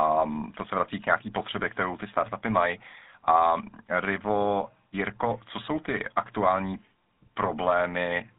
a to se vrací k nějaký potřebě, kterou ty startupy mají. A Rivo, Jirko, co jsou ty aktuální problémy,